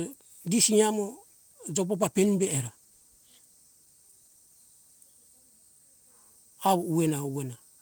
gi hi amo jobopa peimbe era awo uwena uwena